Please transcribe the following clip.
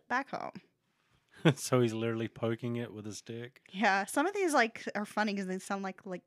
back home. so he's literally poking it with a stick. Yeah, some of these like are funny because they sound like like